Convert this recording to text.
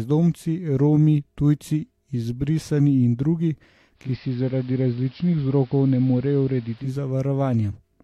brezdomci, Romi, tujci, izbrisani in drugi, ki si zaradi različnih vzrokov ne morejo urediti zavarovanja.